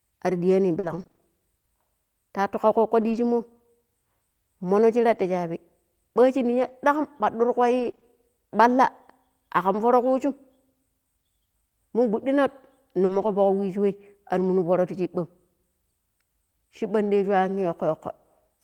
ar ɗiani ɓillam ta atu ka koko ɗijinmo mono shirra ti shabi ɓaji ninya ɗagam ƙwaɗurgo ɓalla akkam foro ku shum mu guduna numugo fuk wishu wai ar munu foro ti shibba shibba ɗigashu an yaoukoyaouko